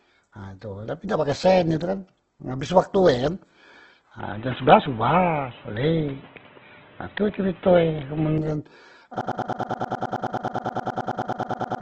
nah tu tapi dak pake sen ye tu kan, ngabes waktu be ha jam sebelas bubar balek, ha tu cerito e amen ngan